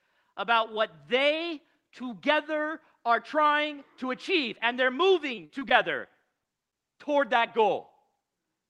about what they together are trying to achieve, and they're moving together toward that goal.